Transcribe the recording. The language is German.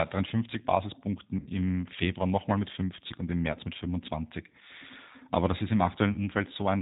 weiteren 50 Basispunkten, im Februar nochmal mit 50 und im März mit 25. Aber das ist im aktuellen Umfeld so ein